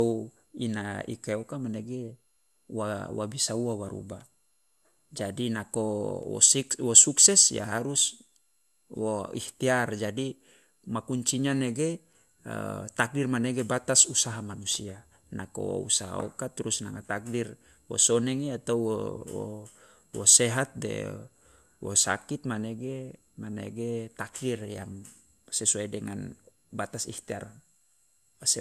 jou ina ika oka manege wa- wa bisa ua wa rubah. Jadi nako wo sik- wo sukses ya harus wo ikhtiar jadi ma kuncinya nege takdir manege batas usaha manusia, nako usaha oka trus nanga takdir wo sonenge atau wo- wo sehat de wo sakit manege manege takdir yang sesuai dengan batas ikhtiar